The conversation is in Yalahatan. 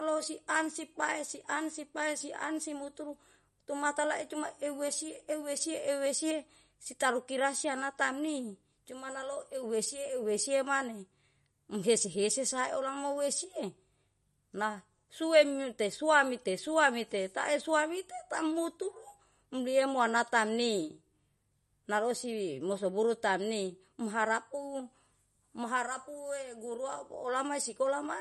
nalosi an sipae sian, sipae sian simuturu tumata lae cuma ewehsie, ewehsie, ewehsie sitaru kirahsa nata mi cuma nalo ewehsie, ewehsie. ewehsie mane. Emhese-hese sae ola mowesie nahsue mete suamite,-suamite, suamite, tae suamite tambutu. Bliemonata ni, nalosi mosoburu tamni muhara u, muharapue guruau olama isikola